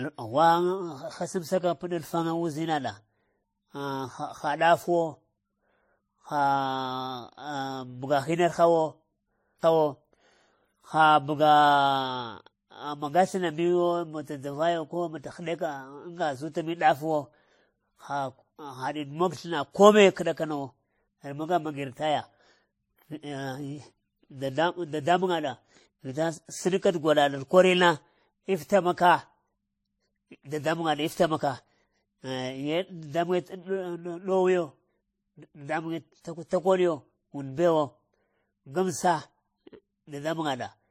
ghwaŋa ŋ, hesamsaka paɗ alafaŋa uzinaɗa aŋ ha dafuwo ha bəga hinarha wo ha bəga bəga maga slona miwo bata dzavayo koɓo ko bata həɗeka aŋga zuta mi dafawo, haɗi mon sləna komai kəɗakana wo magamagi ritaa, dadambuwaɗa vita sənka tə gwaɗaɗa korina iftamaka. Dadambuwaɗa iftamaka ɗowiyo dadambuŋe təkoɗiyo, undbewo, gamsa dadambuŋwaɗa